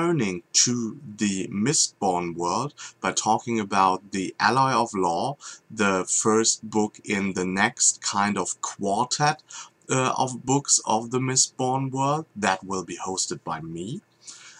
returning to the Mistborn world by talking about The Alloy of Law, the first book in the next kind of quartet uh, of books of the Mistborn world that will be hosted by me.